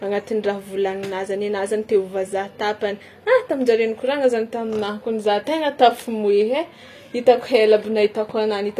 agnatin'ny raha volaninà zany ianà zany te ho vazaha tapany. Ha, tamin-jareo nikorana zany taminahy kony za tena tafimoehy e, hitako hely aby nahitako anà